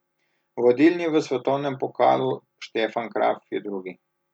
Vodilni v svetovnem pokalu Stefan Kraft je drugi.